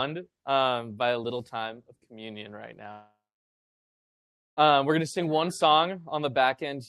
um, by a little time of communion right now Um, we're going to sing one song on the back end